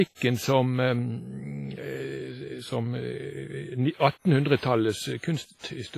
som som ni attenhundretallets kunsthistorie